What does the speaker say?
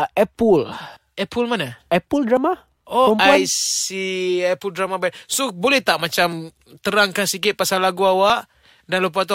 Uh, Apple. Apple mana? Apple drama? Oh perempuan. I see Apple Drama Band So boleh tak macam Terangkan sikit pasal lagu awak Dan lupa tu